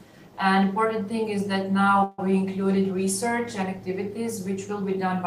An important thing is that now we included research and activities which will be done